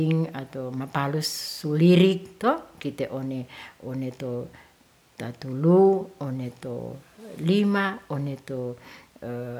ato mapalus su lirik to kite one one to tatulu oneto lima oneto